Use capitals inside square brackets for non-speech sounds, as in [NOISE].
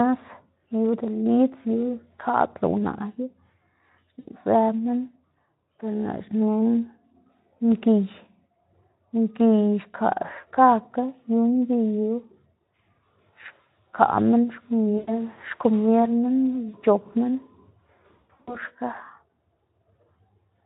ñaz yuda lidz yuda ikaꞌdlá unaꞌ ki xneꞌzë minn ber naꞌ xnená mgiy mgiy xka- xkakga yu mgiy yu xkaꞌ minn xkomier xkomier minn c̲h̲op minn pur xka. [NOISE]